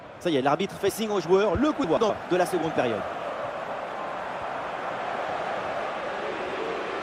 Ça y est, l'arbitre fait signe aux joueurs, le coup d'envoi de la seconde période.